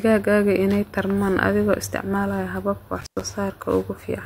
digaaggaagu inay tarmaan adigoo isticmaalaya hababka wax saarka ugu fiican.